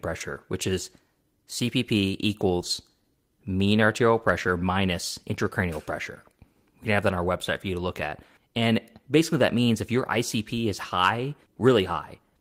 pressure, which is CPP equals mean arterial pressure minus intracranial pressure. We can have that on our website for you to look at. And basically, that means if your ICP is high, really high,